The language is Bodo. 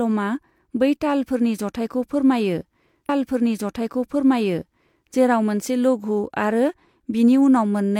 तालमआ बै तालफोरनि जथायखौ फोरमायो, जेराव मोनसे लघु आरो बिनि उनाव मोननै